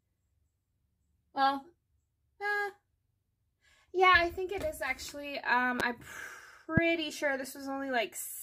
well, eh, yeah, I think it is actually. Um, I'm pretty sure this was only like six